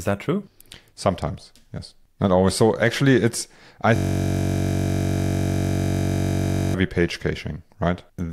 that true? Sometimes, yes. Not always. So actually, it's I heavy page caching, right?